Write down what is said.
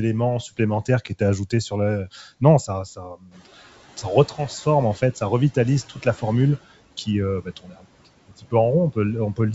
élément supplémentaire qui était ajouté sur le. Non, ça, ça, retransforme en fait, ça revitalise toute la formule qui euh, bah, tournait un, petit peu en rond, on peut, on peut le